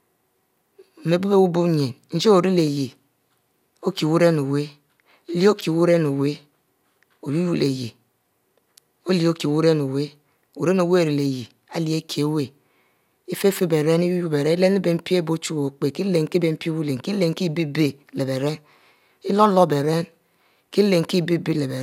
bie beran okie beren wubon okie mua ari bie wu bub nyin ari njie ori-rie leh yeh kieh wuren owu ohie okie wuberen owu beran owu ohie akie wu ofie beren i lernnu bie mpi ari bie ochuwue ikpie kie lermkie bie bie leh bie ren i loro beren kie lernkie bie-bie leh